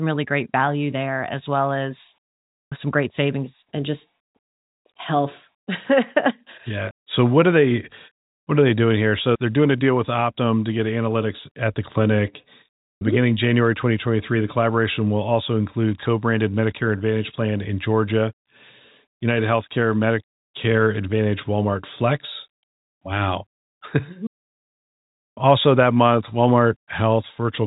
really great value there as well as some great savings and just health. yeah. So what are they what are they doing here? So they're doing a deal with Optum to get analytics at the clinic. Mm-hmm. Beginning January 2023, the collaboration will also include co-branded Medicare Advantage plan in Georgia United Healthcare, Medicare Advantage, Walmart Flex. Wow. Mm-hmm. also, that month, Walmart Health Virtual